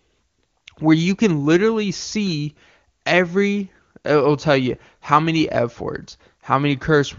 where you can literally see every, it'll tell you how many F words, how many curse